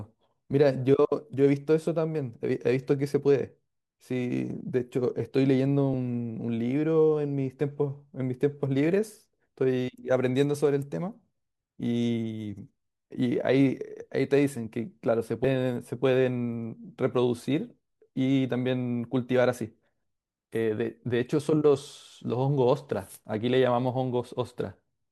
Mira, yo, yo he visto eso también, he, vi- he visto que se puede. Sí, de hecho, estoy leyendo un, un libro en mis tiempos, en mis tiempos libres, estoy aprendiendo sobre el tema y, y ahí, ahí te dicen que, claro, se pueden, se pueden reproducir y también cultivar así. Eh, de, de hecho, son los, los hongos ostras, aquí le llamamos hongos ostras.